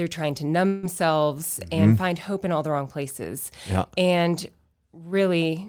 They're trying to numb themselves mm-hmm. and find hope in all the wrong places. Yeah. And really,